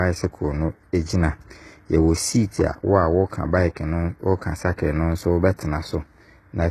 bicycle no ɛgyina. Yɛwɔ seat a wo a wo ka bike no wo ka bicycle no wobɛtena so. Na